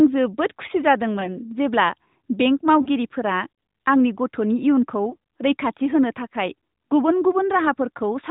जोबोद खुसि जादोंमोन जेब्ला बेंक मावगिरिफोरा आंनि गथ'नि इयुनखौ रैखाथि होनो थाखाय गुबुन गुबुन राहाफोरखौ